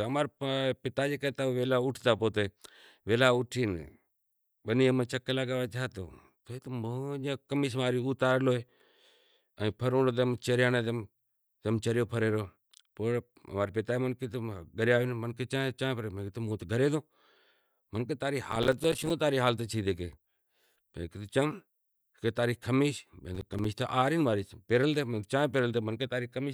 اماں رو پتا جی ویہلا اوٹھتا ویہلا اوٹھے بنی ماں چیک کرے کہ کوئی بنی ماں چریاں جیوو پھرووں لاگے جم چریو پھرے ریو، پتا کہے کہ چیاں پھرے ریو تو کیدہو ایم ای پھرے ریو پتا کیدہو تاں ری حالت کیوی تھئی گی تاں ری قمیص چاں سے تو کیدہو ای پہریل سے تو کہے کہ تاں ری قمیص